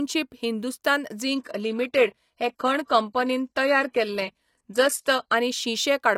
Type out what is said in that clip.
township Hindustan zinc limited हे खण कंपनीन तयार केल्लें, जस्त आनी शिंशें